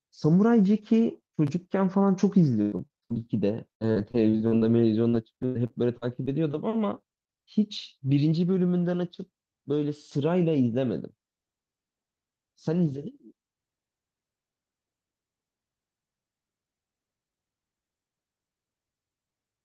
Samuray Jack'i çocukken falan çok izliyordum. Tabii ki de e, televizyonda, televizyonda çıkıyordu. Hep böyle takip ediyordum ama hiç birinci bölümünden açıp böyle sırayla izlemedim. Sen izledin mi?